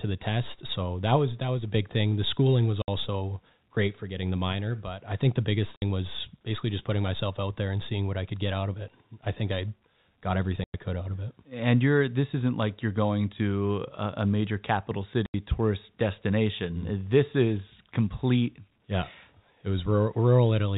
to the test. So that was that was a big thing. The schooling was also great for getting the minor, but I think the biggest thing was basically just putting myself out there and seeing what I could get out of it. I think I got everything could out of it. And you're this isn't like you're going to a, a major capital city tourist destination. Mm-hmm. This is complete. Yeah, it was rural, rural Italy